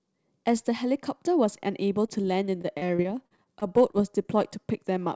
as the helicopter was unable to land in the area a boat was deployed to pick them up